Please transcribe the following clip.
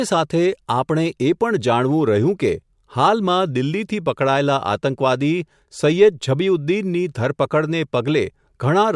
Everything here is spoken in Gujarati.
સાથે, આપણે એ પણ જાણવું રહ્યું કે, હાલમાં દિલ્હીથી પકડાયેલા આતંકવાદી સૈયદ ઝબિઉદ્દીનની ધરપકડને પગલે ઘણાં